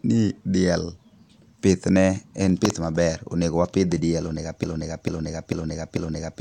ni diel pithne en pith maber. Onego wapidh diel, onego apidh